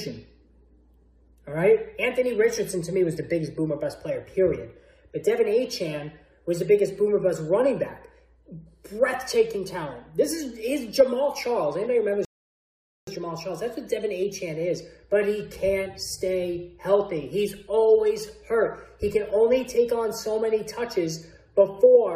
All right? Anthony Richardson, to me, was the biggest boomer bust player, period. But De'Von Achane was the biggest boomer bust running back breathtaking talent. This is, is Jamaal Charles. Anybody remembers Jamaal Charles? That's what De'Von Achane is. But he can't stay healthy. He's always hurt. He can only take on so many touches before